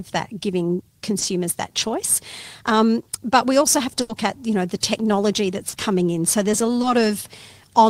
of that giving consumers that choice. Um, but we also have to look at you know the technology that's coming in. So there's a lot of